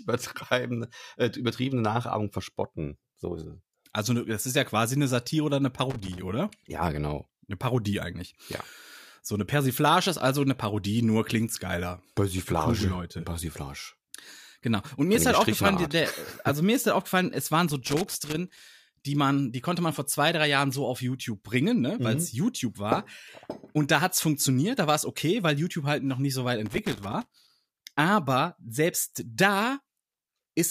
übertreibende, äh, übertriebene Nachahmung verspotten. So ist es. Also ne, das ist ja quasi eine Satire oder eine Parodie, oder? Ja, genau. Eine Parodie eigentlich. Ja. So eine Persiflage ist also eine Parodie, nur klingt's geiler. Persiflage. Leute. Persiflage. Genau. Und mir eine ist halt aufgefallen, der, also mir ist halt aufgefallen, es waren so Jokes drin, die man, die konnte man vor zwei, drei Jahren so auf YouTube bringen, ne, weil es mhm. YouTube war. Und da hat's funktioniert, da war es okay, weil YouTube halt noch nicht so weit entwickelt war. Aber selbst da ist